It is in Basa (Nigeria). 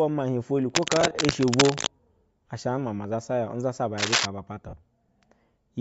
ma ifehi name iyi elele vwa ma ifule kaa eshe vo g sha mama zasa ya nzabayr du kaba puta